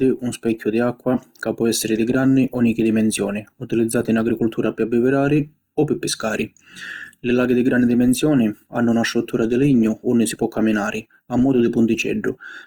un specchiu di acqua ca pò essiri di granni o nichi dimensioni utilizzatu in agricultura pi abbivirari o pi piscari. Li laghi di granni dimensioni hannu na struttura di lignu unni si pò caminari, a modu di punticeddu,